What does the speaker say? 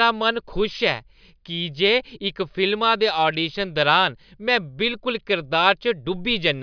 मन खुश ऐ की जे इक फिल्मा दे ऑडिशन दुरान में बिल्कुल किरदार च डुब्बी जन्नां।